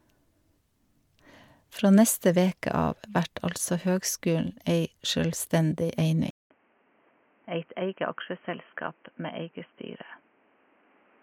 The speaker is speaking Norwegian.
Frå neste veke av vert altså høgskulen ei sjølvstendig eining, eit eige aksjeselskap med eige styre.